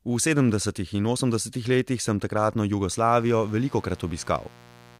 V sedemdesetih in osemdesetih letih sem takratno Jugoslavijo velikokrat obiskal.